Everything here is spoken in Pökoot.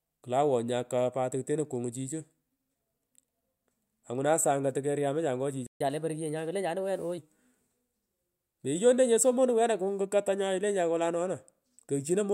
klo owo nyakaghan pat tokuteno kungan chichu mmh angunan astanga takeryamacha ngo chichay le pororyenyan klo wena ooy meyo nurenyinyeso monung weena kungun kukat tanyai iolensan kolano na kongchiino